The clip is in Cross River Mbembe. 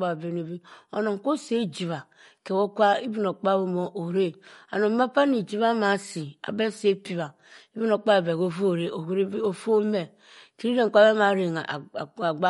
obeni beh uso ijibah kewo ku obinokpabi moh ore aneng nnano ijiwah asi beni isi epiwah obinokpasi beh he ho ofor beh hero beh aaua arengha akpuwa